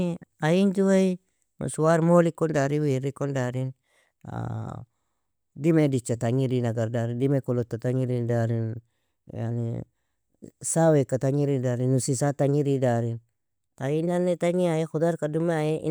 ayin juei, mushwar moli kon dari wirri kon darin, dime dicha tagnirin agar darin, dime kulotta tagnirin darin, yani saweaka tagniri darin, nusisa tagniri darin, ayin nani tagnie ayin khudarka dume, ayin